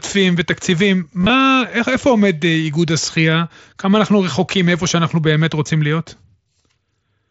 משתתפים ותקציבים, מה, איך, איפה עומד איגוד השחייה? כמה אנחנו רחוקים מאיפה שאנחנו באמת רוצים להיות?